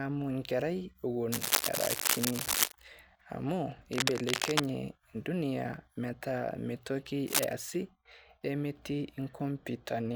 eng'mu enkerai eun era kiti. Amu aibelekenya Dunia metaa mme toki eesi nemetii inkomputani.